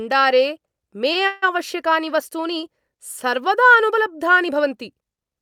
भण्डारे मे आवश्यकानि वस्तूनि सर्वदा अनुपलब्धानि भवन्ति,